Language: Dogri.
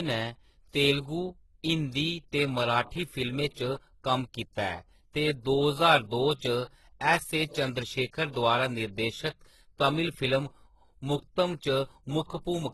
नै तेलुगु, हिंदी ते मराठी फिल्में च कम्म कीता ऐ ते दो ज्हार दो च ऐस्स.ए. चंद्रशेखर द्वारा निर्देशित तमिल फिल्म मुत्तम च मुक्ख भूमका